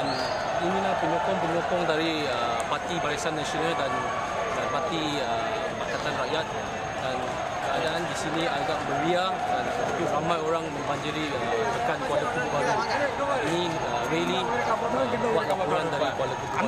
inilah penyokong-penyokong dari uh, Parti Barisan Nasional dan, dan Parti uh, Rakyat dan keadaan di sini agak beria dan tapi ramai orang membanjiri uh, dekat Kuala Kubu Baru. Ini uh, really uh, buat laporan dari Kuala